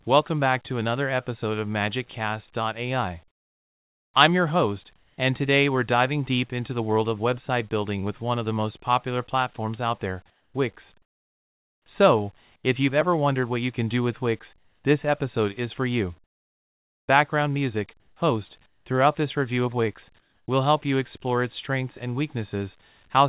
welcome back to another episode of MagicCast.ai. I'm your host, and today we're diving deep into the world of website building with one of the most popular platforms out there, Wix. So, if you've ever wondered what you can do with Wix, this episode is for you. Background music, host, throughout this review of Wix, will help you explore its strengths and weaknesses, how